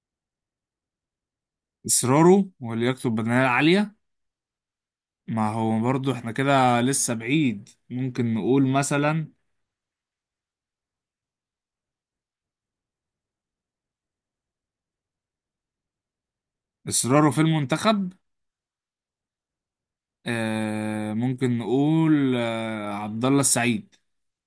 اصراره ولياقته البدنيه العاليه ما هو برضه احنا كده لسه بعيد ممكن نقول مثلا اصراره في المنتخب آه ممكن نقول آه عبد الله السعيد